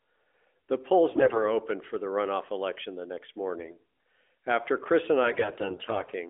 The polls never opened for the runoff election the next morning. After Chris and I got done talking,